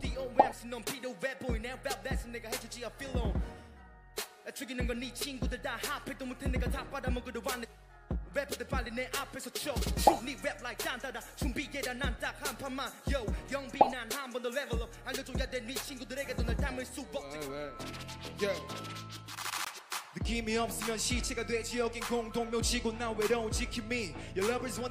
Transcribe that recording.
죽이는 건네 친구들 다 합해도 못해 내가 다 빨아먹으러 왔네 래퍼들 빨리 내 앞에서 쳐네랩 like 단따라 준비해라 난딱한 판만 Yo 영비 난한번 더 레벨업 알려줘야 돼네 친구들에게도 날 담을 수 없지 Yo 느낌이 없으면 시체가 되지 여긴 공동묘지고 나 외로운 지킴이 Your lovers wanna